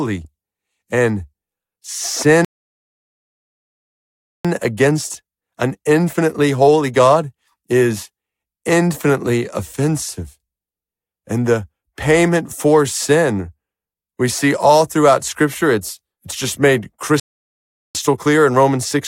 and sin against an infinitely holy God is infinitely offensive. And the payment for sin we see all throughout scripture it's it's just made crystal clear in Romans